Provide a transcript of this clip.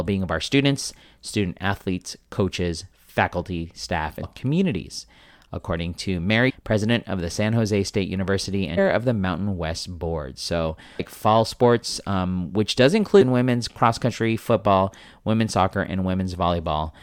well-being of our students student athletes coaches faculty staff and communities according to Mary president of the San Jose State University and chair of the Mountain West Board. So, like fall sports, um, which does include and women's cross country football, women's soccer, and women's volleyball,